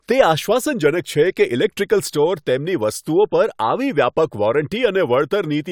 તે આશ્વાસનજનક છે કે ઇલેક્ટ્રિકલ સ્ટોર તેમની વસ્તુઓ પર આવી વ્યાપક વોરંટી અને વળતર નીતિ